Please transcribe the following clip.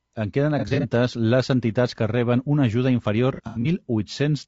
En queden exemptes les entitats que reben una ajuda inferior a mil huit-cents